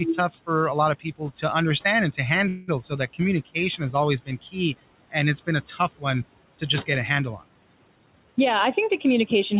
tough for a lot of people to understand and to handle so that communication has always been key and it's been a tough one to just get a handle on yeah, I think the communication